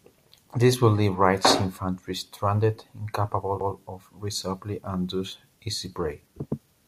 This would leave Wright's infantry stranded, incapable of resupply and thus easy prey.